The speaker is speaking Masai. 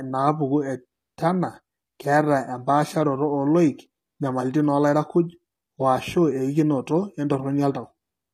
inaapuku eTurner keeta empaasharoto ooloik, inyamalitin oolairakuj, o/ashu eikinoto entoroni oltau.